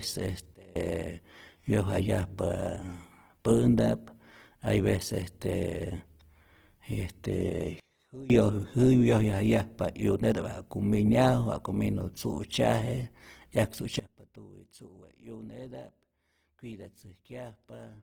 veces este wyojayajpa pänta'p, hay veces este este jyäwyoyajyajpa 'yuneta'p ja'ku minyaju ja'ku minu tzu'tzyaje, 'yak tzu'tzyajpa tuwi tzu'we' 'yuneta'p, cuidatzäjkyajpa